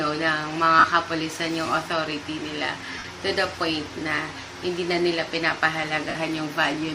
ng mga kapulisan yung authority nila to the point na hindi na nila pinapahalagahan yung value